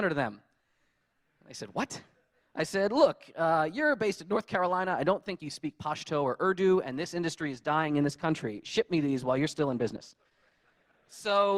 hundred of them." And I said, "What?" I said, look, uh, you're based in North Carolina. I don't think you speak Pashto or Urdu, and this industry is dying in this country. Ship me these while you're still in business. So